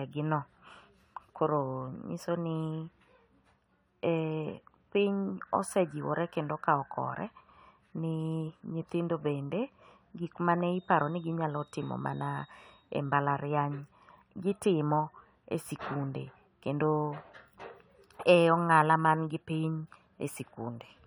gino, koro nyiso ni piny osejiwore kendo okawo kore ni nyithindo bende gik mane iparoni ginyalo timo mana e mbalariany, gitimo e sikunde kendo e ong'ala mani gipiny e sikunde.